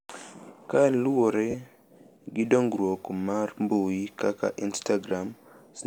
Kaluwore gi dongruok mar mbui kaka Instagram,